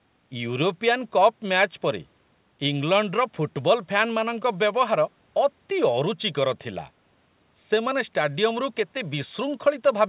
European cup match ପରେ, ଇଂଲଣ୍ଡର football ଫ୍ୟାନ୍‌ମାନଙ୍କ ବ୍ୟବହାର ଅତି ଅରୁଚିକର ଥିଲା, ସେମାନେ ଷ୍ଟାଡିୟମ୍‌ରୁ କେତେ ବିଶୃଙ୍ଖଳିତ ଭାବେ